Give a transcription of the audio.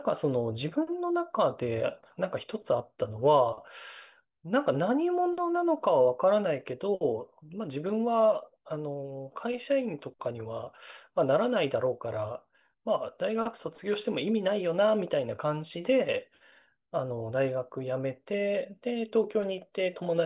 んかその自分の中でなんか一つあったのは、なんか何者なのかはわからないけど、まあ自分は、あの、会社員とかには、まあ、ならないだろうから、まあ大学卒業しても意味ないよな、みたいな感じで、あの、大学辞めて、で、東京に行って友